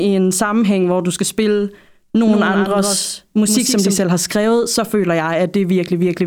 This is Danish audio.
i en sammenhæng, hvor du skal spille nogen andres musik, som de selv har skrevet, så føler jeg, at det er virkelig, virkelig